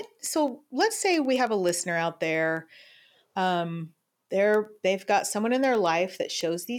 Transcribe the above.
so let's say we have a listener out there um they're they've got someone in their life that shows these